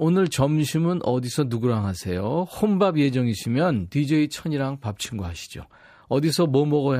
오늘 점심은 어디서 누구랑 하세요? 혼밥 예정이시면 DJ 천이랑 밥 친구 하시죠. 어디서 뭐 먹어야